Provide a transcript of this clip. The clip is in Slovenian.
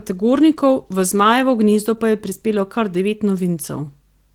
prvokategornikov, v zmajevo gnezdo pa je prispelo kar devet novincev.